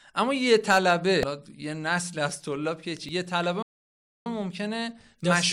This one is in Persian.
اما یه طلبه حالا یه نسل از طلاب که چی یه طلبه ممکنه